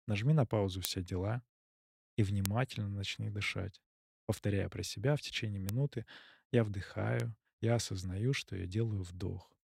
нажми на паузу все дела и внимательно начни дышать. Повторяя про себя в течение минуты, я вдыхаю, я осознаю, что я делаю вдох.